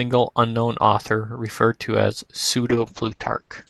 single, unknown author, referred to as "Pseudo-Plutarch".